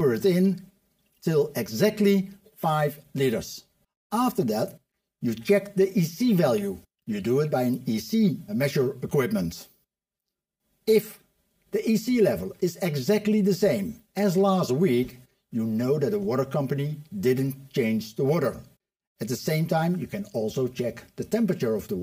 it in till exactly 5 liters. After that, you check the EC value. You do it by an EC measure equipment. If the EC level is exactly the same as last week, you know that the water company didn't change the water. At the same time, you can also check the temperature of the